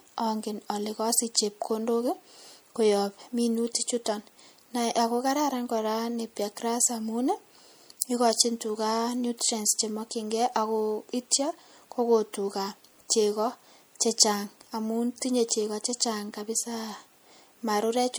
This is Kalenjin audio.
ong'en olee kosich chepkondok koyob minutichoton ak ko kararan kora napier grass amun ikochin tuka nutrients chemokying'e ak ko ityo Koko yuka cheko chechang amun tinye cheko chechang marure